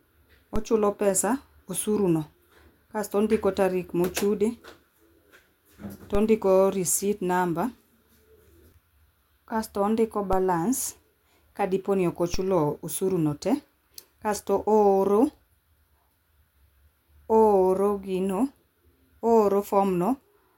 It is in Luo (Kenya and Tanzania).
ochulo pesa, osuru no kasto ondiko tarik mochude tondiko risit namba, kasto ondiko balance kadiponi ok ochulo osuru no tee kasto ooro, ooro gino, ooro form no